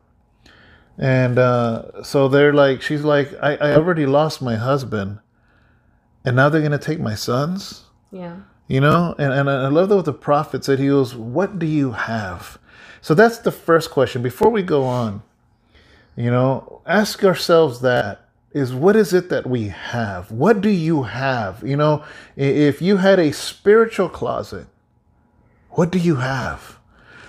And uh, so they're like, she's like, I, I already lost my husband. And now they're going to take my sons? Yeah. You know, and, and I love what the prophet said. He goes, What do you have? So that's the first question. Before we go on, you know, ask ourselves that is what is it that we have? What do you have? You know, if you had a spiritual closet, what do you have?